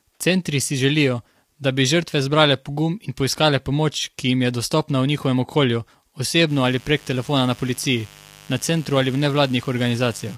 Centri si želijo, da bi žrtve zbrale pogum in poiskale pomoč, ki jim je dostopna v njihovem okolju osebno ali prek telefona na policiji, na centru ali v nevladnih organizacijah.